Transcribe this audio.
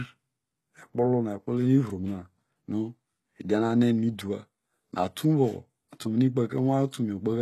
ekpulu ekpulunu ivromna nu ediahnanen mid wa nat atum wowoyo atumnu inwo atum